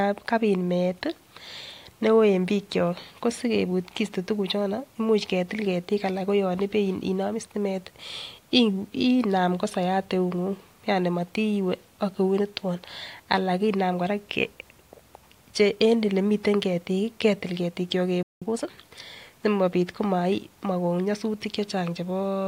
kapit meet tii neo en bikyok kosikopit kosto tukuk chono koimuch ketik ketik anan ko yon inome stimet tii inam kosayat eunguny amotiwee ak eut newton. Alan kinam koraa che el elemiten ketik kii kinam kebos sii simopit koma komokon nyosutik chechang chebo